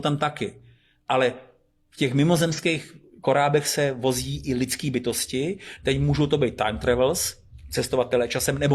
tam taky. Ale v těch mimozemských korábech se vozí i lidské bytosti. Teď můžou to být time travels, cestovatelé časem, nebo